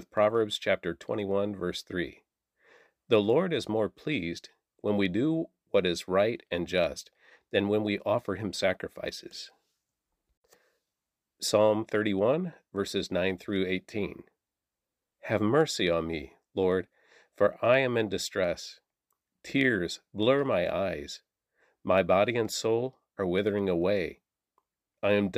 with Proverbs chapter 21, verse 3. The Lord is more pleased when we do what is right and just than when we offer him sacrifices. Psalm 31, verses 9 through 18. Have mercy on me, Lord, for I am in distress. Tears blur my eyes. My body and soul are withering away. I am